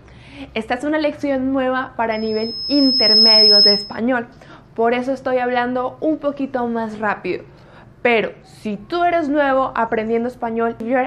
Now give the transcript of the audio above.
Esta es una lección nueva para nivel intermedio de español, por eso estoy hablando un poquito más rápido. Pero si tú eres nuevo aprendiendo español, you're